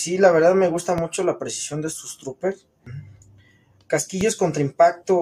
Sí, la verdad me gusta mucho la precisión de estos troopers. Casquillos contra impacto.